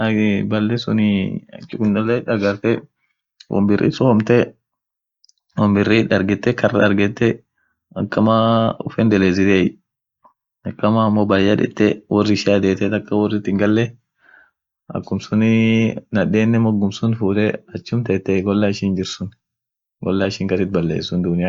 tokoo ishin won birinii mambo diniat, mambo dini isilamuat amineni arabunen lila ada ishia fan doti aminen ada dunganen fanum jirt iyo ta aftican nen fanum jirtie amo mambo biri ishianii mambo vanda lucy culture sune lila fan jirt iyo medicterianenian